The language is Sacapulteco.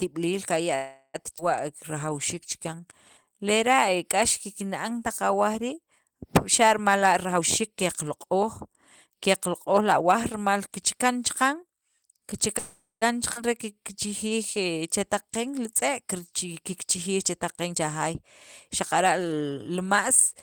kitib'iliil, kaya't chewa' rajawxiik chikyan, lera' k'ax kikna'an taq awaj rii', xa' rimal la' rajawxiik qeq loq'oj, qeloq'oj li awaj, rimal kichakan chaqan, kichakan chaqan re kikchijij chetaq qeen, li tz'e' kiar kirchijij chetaq qeen cha taq qachan xaqara' li ma's